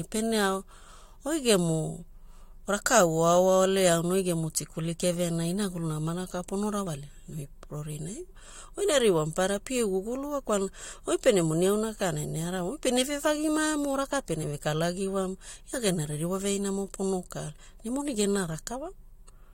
peneao oi gemu rakau oaaole auna oi gemu tikuli kevena inagulu namanaka pono rawalia oi rorinai wa. oina ririwa mapara pia gugulu kwalana oi pene moni aunakana ene arawamu oi pe pene vevagi maemu o raka pene vekalagi iwamu ia gena ririwa veaimo pono kala moni gena rakava wara.